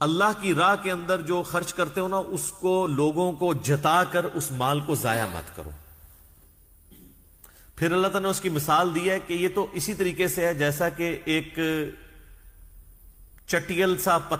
अल्लाह की राह के अंदर जो खर्च करते हो ना उसको लोगों को जता कर उस माल को जाया मत करो फिर अल्लाह तला ने उसकी मिसाल दी है कि ये तो इसी तरीके से है जैसा कि एक चटियल सा